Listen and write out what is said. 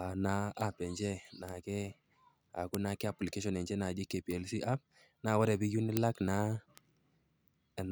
app enye naa aku applications enye naati KPLC app naa ore piyeu nilak naa